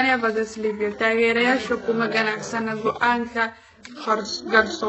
vs Libya: Taageerayaasha kuma qanacsana go’aanka garsooraha